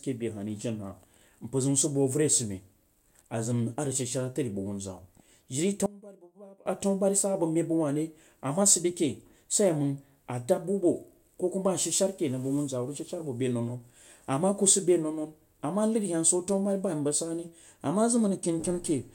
ke behavri jen hah, mpar zaun si bo wure a sid men azim ards shaf shar tari bəg bu ba tenu sa a bag maeb bag wuh ri ama sid re ken wso awai buba ko kuma rəg shed shar abo be ana non ama ku sid be anonon, ama nari hah wso tanubari bam hah bəg bag sane? Ama zim arad arags ken kenu ke